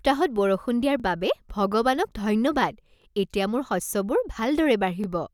সপ্তাহত বৰষুণ দিয়াৰ বাবে ভগৱানক ধন্যবাদ। এতিয়া মোৰ শস্যবোৰ ভালদৰে বাঢ়িব।